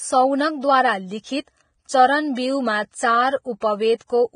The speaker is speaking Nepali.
शौनकद्वारा लिखित चरणव्यूहमा चार उपवेदको